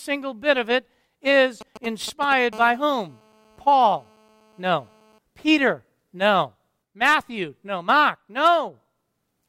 single bit of it is inspired by whom? Paul? No. Peter? No. Matthew? No. Mark? No.